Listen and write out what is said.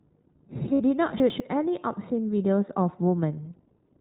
he did not shoot any obscene videos of woman